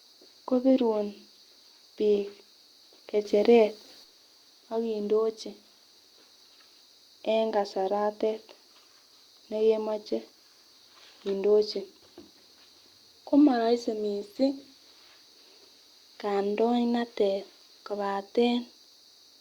kopirun bik ngecheret ak Indochi en kasarotet nekemoche Indochi. Ko moroisi missing kandoinatet kopaten